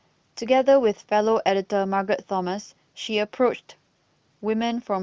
together with fellow editor Margaret Thomas she approached women from